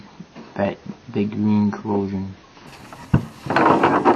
that big green corrosion.